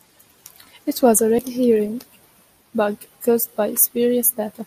It was a red herring bug caused by spurious data.